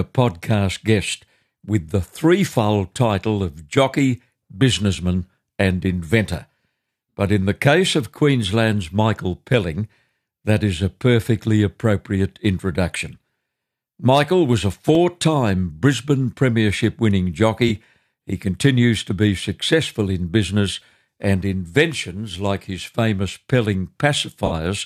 a podcast guest with the threefold title of jockey, businessman, and inventor. But in the case of Queensland's Michael Pelling, that is a perfectly appropriate introduction. Michael was a four time Brisbane Premiership winning jockey. He continues to be successful in business, and inventions like his famous Pelling pacifiers